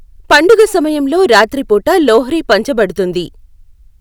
పండుగ సమయంలో రాత్రి పూట లోహ్రి పంచబడుతుంది.